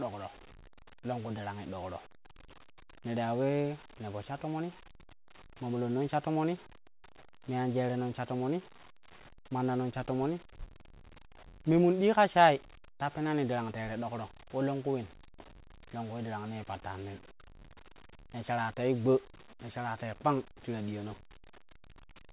ɗokro, longku darangi ɗokro ne ti ya ulee ne po sha tomoni ma molonnan sha tomoni me an jerenon sha tomoni, mannanon sha tomoni. Me mun ti ɗii ƙa shayi ta penani darang teere doƙro, ulo longku ulen longku ye darangnee pattannen ne shara tei gba, ne shara tei kpang ti ta diyana.